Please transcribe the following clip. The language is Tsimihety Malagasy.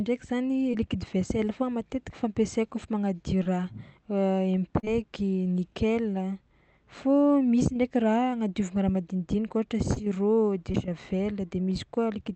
ndraiky zany liquide vaisselle foagna matetiky fampiasaiko kaofa magnadio raha impec, nickel; fô misy ndraiky raha agnadiovana raha ôhatra sur'eau, eau de javel de misy koa liquide